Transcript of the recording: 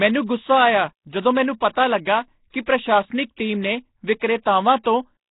ਮੈਨੂੰ ਗੁੱਸਾ ਆਇਆ ਜਦੋਂ ਮੈਨੂੰ ਪਤਾ ਲੱਗਾ ਕਿ ਪ੍ਰਸ਼ਾਸਨਿਕ ਟੀਮ ਨੇ ਵਿਕਰੇਤਾਵਾਂ ਤੋਂ